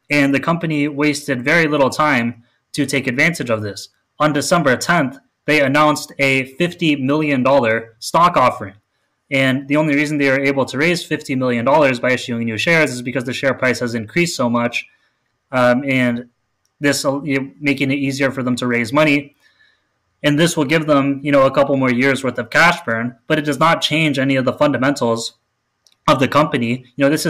And the company wasted very little time to take advantage of this. On December 10th, they announced a $50 million stock offering. And the only reason they were able to raise $50 million by issuing new shares is because the share price has increased so much. Um, and this you know, making it easier for them to raise money. And this will give them, you know, a couple more years worth of cash burn, but it does not change any of the fundamentals of the company. You know, this